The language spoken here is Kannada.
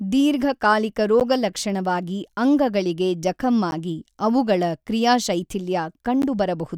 ದೀರ್ಘ ಕಾಲಿಕ ರೋಗಲಕ್ಷಣವಾಗಿ ಅಂಗಗಳಿಗೆ ಜಖಮ್ಮಾಗಿ ಅವುಗಳ ಕ್ರಿಯಾಶೈಥಿಲ್ಯ ಕಂಡುಬರಬಹುದು.